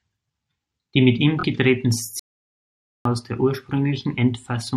Die mit ihm gedrehten Szenen aus der ursprünglichen Endfassung